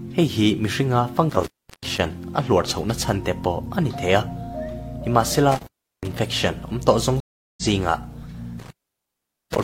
hei hi mihringa fungal a hluar chho na chan te po ani thea imasela infection om to zong zinga